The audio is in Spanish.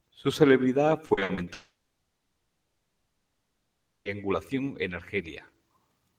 Su celebridad fue aumentando triangulación en Argelia.